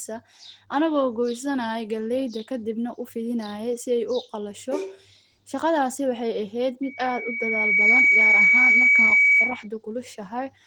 lagoosan hadana bananka lagu